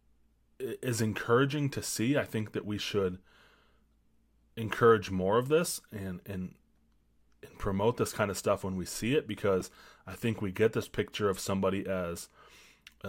is encouraging to see. I think that we should encourage more of this and and and promote this kind of stuff when we see it because I think we get this picture of somebody as